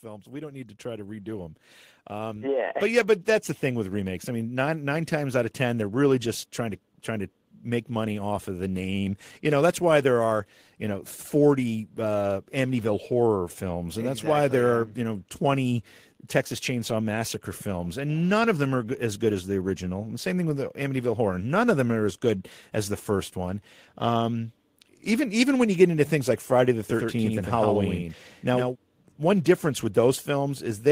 films. We don't need to try to redo them. Um, yeah. But yeah, but that's the thing with remakes. I mean, nine nine times out of ten, they're really just trying to trying to make money off of the name. You know, that's why there are, you know, 40 uh, Amityville horror films. And that's exactly. why there are, you know, 20 Texas Chainsaw Massacre films. And none of them are as good as the original. And the same thing with the Amityville horror. None of them are as good as the first one. Um, even even when you get into things like Friday the 13th and Halloween. Now, one difference with those films is they